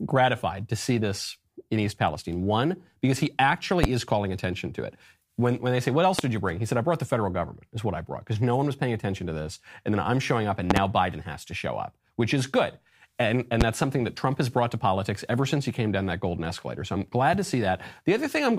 gratified to see this in East Palestine. One, because he actually is calling attention to it when, when they say, What else did you bring? He said, I brought the federal government, is what I brought, because no one was paying attention to this. And then I'm showing up, and now Biden has to show up, which is good. And, and that's something that Trump has brought to politics ever since he came down that golden escalator. So I'm glad to see that. The other thing I'm